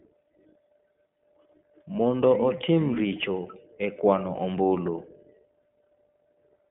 mondo otim richo e kwano ombulu.